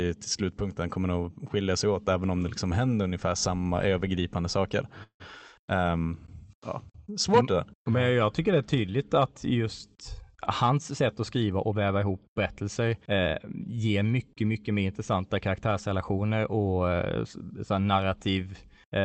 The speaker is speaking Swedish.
till slutpunkten kommer nog skilja sig åt även om det liksom händer ungefär samma övergripande saker. Um, ja. Svårt det där. Men jag tycker det är tydligt att just hans sätt att skriva och väva ihop berättelser eh, ger mycket, mycket mer intressanta karaktärsrelationer och eh, så narrativ,